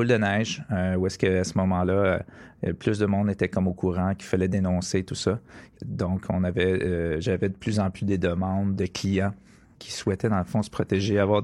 de neige où est-ce qu'à ce, moment-là, plus de monde était comme au courant qu'il fallait dénoncer tout ça. Donc, on avait, j'avais de plus en plus des demandes de clients qui souhaitaient, dans le fond, se protéger, avoir